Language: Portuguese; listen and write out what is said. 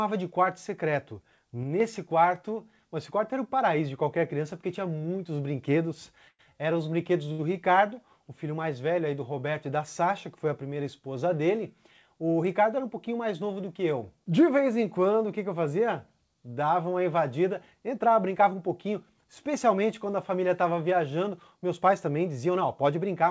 de quarto secreto. Nesse quarto, esse quarto era o paraíso de qualquer criança, porque tinha muitos brinquedos. Eram os brinquedos do Ricardo, o filho mais velho aí do Roberto e da Sasha, que foi a primeira esposa dele. O Ricardo era um pouquinho mais novo do que eu. De vez em quando, o que, que eu fazia? Dava uma invadida, entrava, brincava um pouquinho, especialmente quando a família estava viajando. Meus pais também diziam: não, pode brincar,